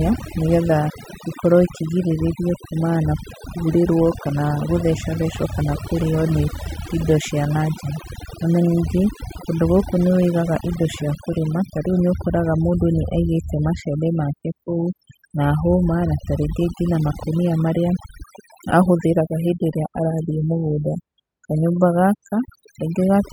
nĩgetha ikorwo ikĩgirĩrĩrio kuumana na kurĩrwo kana gũthecathecwo kana kũrĩo nĩ indo cia nanja, ona ningĩ kũndũ gũkũ nĩ ũigaga indo cia kũrĩma, ta rĩu nĩ ũkoraga mũndũ nĩ aigĩte macembe make kũu, na hũma na ta rĩngĩ nginya makũnia marĩa ahũthĩraga hĩndĩ ĩrĩa arathiĩ mũgũnda, kanyũmba gaka kaingĩ